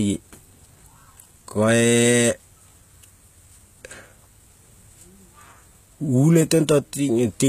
ko-e ule tento ting, ting